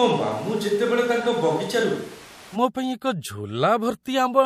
ମାମୁଁ ଯେତେବେଳେ ତାଙ୍କ ବଗିଚାରୁ ମୋ ପାଇଁ ଏକ ଝୋଲା ଭର୍ତ୍ତି ଆମ୍ବ